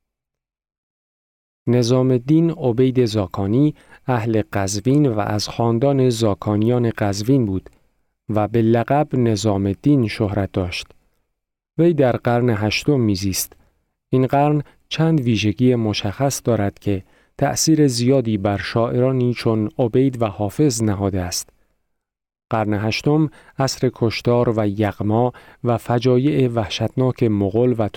نظام الدین عبید زاکانی اهل قزوین و از خاندان زاکانیان قزوین بود و به لقب نظام الدین شهرت داشت. وی در قرن هشتم میزیست. این قرن چند ویژگی مشخص دارد که تأثیر زیادی بر شاعرانی چون عبید و حافظ نهاده است. قرن هشتم عصر کشتار و یغما و فجایع وحشتناک مغول و